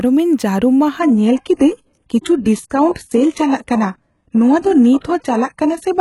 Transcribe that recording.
ᱯᱟᱨᱚᱢᱮᱱ ᱡᱟᱹᱨᱩᱢ ᱢᱟᱦᱟ ᱧᱮᱞ ᱠᱮᱫᱟᱹᱧ ᱠᱤᱪᱷᱩ ᱰᱤᱥᱠᱟᱣᱩᱱᱴ ᱥᱮᱞ ᱪᱟᱞᱟᱜ ᱠᱟᱱᱟ ᱾ ᱱᱚᱶᱟ ᱫᱚ ᱱᱤᱛᱦᱚᱸ ᱪᱟᱞᱟᱜ ᱠᱟᱱᱟ ᱥᱮ